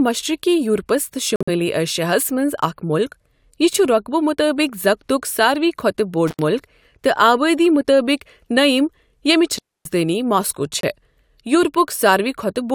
مَشرِقی یوٗرپَس تہٕ شُمٲلی ایشیاہَس مَنٛز اَکھ مُلُک۔ یہِ چھُ رۄقبہٕ مُطٲبِق زَگتُک سارِوٕے کھۄتہٕ بۆڈ مُلُکھ تہٕ آبٲدی مُطٲبِق نٔیِم ییمِچ دٲنؠ ماسکو چھےٚ۔ یوٗرپُک سارِوٕے کھۄتہٕ